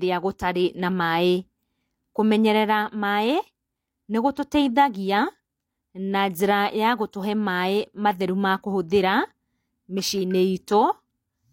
ĩrĩa gũtarĩ na maĩĩ, kũmenyerera maĩĩ nĩgũtũteithagia na njĩra ya gũtũhe maĩĩ matheru ma kũhũthĩra, mĩciĩ-inĩ iitũ